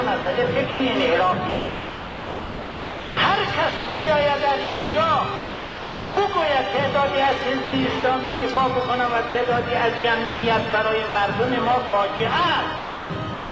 مسئله فکری عراقی؟ است در اینجا بگوید تعدادی از حزب اسلامی دفاع بکنم و تعدادی از جمعیت برای مردم ما فاجعه است